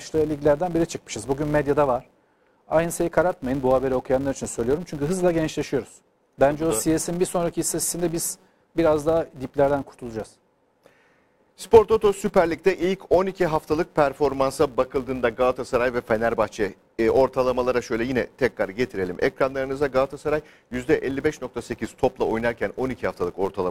yaşlı liglerden biri çıkmışız. Bugün medyada var. Aynı şeyi karartmayın bu haberi okuyanlar için söylüyorum. Çünkü hızla gençleşiyoruz. Bence Burada... o Siyas'ın bir sonraki istatistiğinde biz biraz daha diplerden kurtulacağız. Spor Toto Süper Lig'de ilk 12 haftalık performansa bakıldığında Galatasaray ve Fenerbahçe e, ortalamalara şöyle yine tekrar getirelim. Ekranlarınıza Galatasaray %55.8 topla oynarken 12 haftalık ortalama